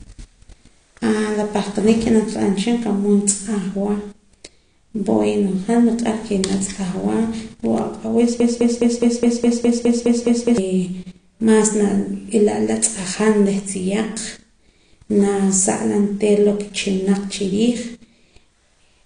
A la pahqanik ke nakaq'aram cha wehchin qa' mood ntz'ajwa bueno han niq'ar ke natz'ajwa ruu' aq'ab'is maas n'ila'la la tz'ajan reh tziyaq nasa ala onteera lo ke chilnaq chiriij